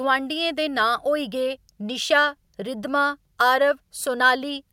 गोआंढियें दे नांऽ होई गे निशा, रिद्धमा, आरव, सोनाली,